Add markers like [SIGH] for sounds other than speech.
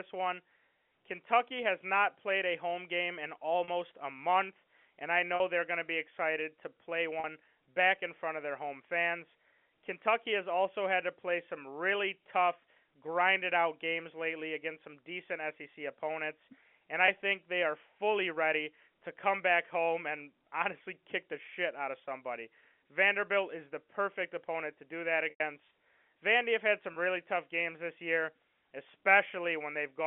this one. Kentucky has not played a home game in almost a month, and I know they're going to be excited to play one back in front of their home fans. Kentucky has also had to play some really tough grinded out games lately against some decent SEC opponents. And I think they are fully ready to come back home and [LAUGHS] honestly kick the shit out of somebody. Vanderbilt is the perfect opponent to do that against. Vandy have had some really tough games this year, especially when they've gone